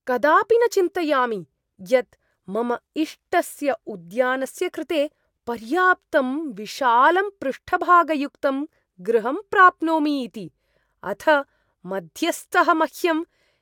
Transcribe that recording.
कदापि न चिन्तयामि यत् मम इष्टस्य उद्यानस्य कृते पर्याप्तं विशालं पृष्ठभागयुक्तं गृहं प्राप्नोमि इति, अथ मध्यस्थः मह्यं